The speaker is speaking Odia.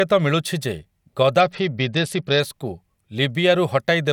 ମିଳୁଛି ଯେ ଗଦ୍ଦାଫି ବିଦେଶୀ ପ୍ରେସ୍ କୁ ଲିବିୟାରୁ ହଟାଇ